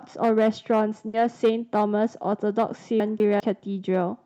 or restaurants near Saint Thomas Orthodox Syrian Cathedral